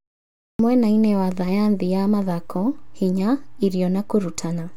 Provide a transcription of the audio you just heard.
" mwena-inĩ wa Thayanthi ya mathako, hinya, irio na kũrutana."